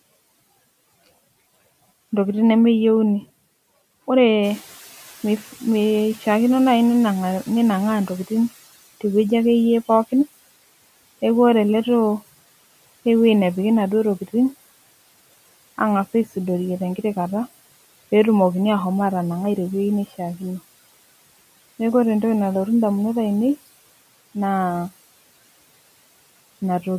ntokitin nemeyieuni mishakino nai nenangari ntokitin tewueji akeyie pooki neaku ore ele too na ewoi napiki ntokitin angas aisudo tenkiti kata petumokini ashomo atanangai tewuei naishaakino neaku ore entoki nalotu ndamunot ainei na inatoki